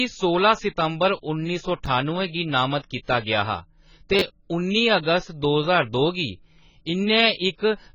सोलां सितंबर उन्नी सौ ठान्नुएं गी नामत कीता गेआ हा ते उन्नी अगस्त दो ज्हार दो गी इʼन्नै इक